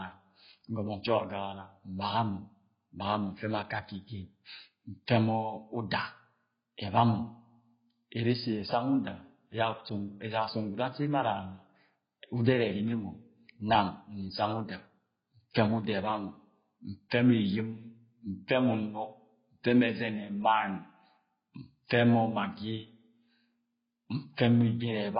ngọmọ nfiọk agagara nbaga mọ nbaga mọ nfẹ mọ akaki igeu, nfẹ mọ uda ẹba mọ eresi ẹsang uda ẹyak asọm, ẹyak asọm gwud asi emo ara uda ẹrẹ ẹrimi ẹmo nam nni nsang uda nfẹ mo uda ẹba mọ nfẹ moeyim, ntẹ mọ unuk, nfẹ mọ ẹzẹn ẹmann, nfẹ mọ magi, nfẹ mọ magi, nfẹ mọ igen eba